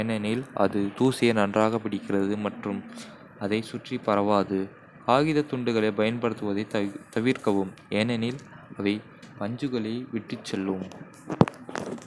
ஏனெனில் அது தூசியை நன்றாகப் பிடிக்கிறது மற்றும் அதைச் சுற்றி பரவாது. காகித துண்டுகளைப் பயன்படுத்துவதைத் தவிர்க்கவும், ஏனெனில் அவை பஞ்சுகளை விட்டுச் செல்லும்.